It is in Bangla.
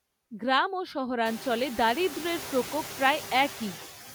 গ্রাম ও শহরাঞ্চলে দারিদ্র্যের প্রকোপ প্রায় একই।